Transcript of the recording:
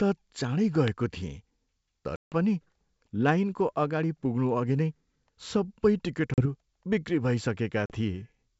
त चाँडै गएको थिएँ तरै पनि लाइनको अगाडि पुग्नअघि नै सबै टिकटहरू बिक्री भइसकेका थिए।